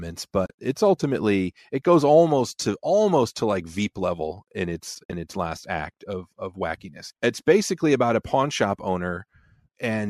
elements, but it's ultimately it goes almost to almost to like Veep level in its in its last act of of wackiness. It's basically about a pawn shop owner and